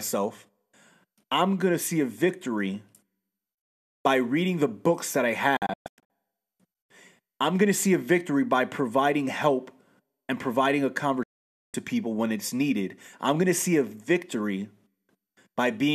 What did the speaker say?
myself. I'm going to see a victory by reading the books that I have. I'm going to see a victory by providing help and providing a conversation to people when it's needed. I'm going to see a victory by being